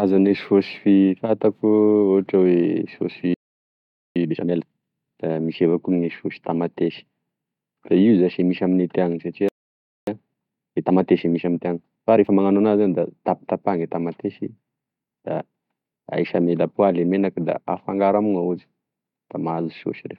karazagne saosy fantako ohatry oe saosy bechamel, da misy avao koa gne saosy tamatesy da io zashy e misy amigne tiagna satria gne tamatesy ro misy ame tiagna fa refa magnano anazy zany da tapatapahy gne tamatesy da ahisy amigne lapoaly ny menaky da afangaro amignao ao izy da mahazo saosy